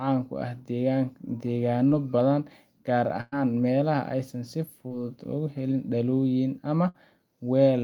caan ka ah deegaanno badan, gaar ahaan meelaha aysan si fudud uga helin dhalooyin ama weelal